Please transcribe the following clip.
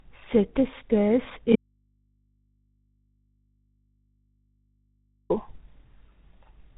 Cette espèce est